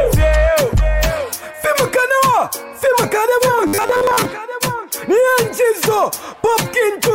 쳐 뽑긴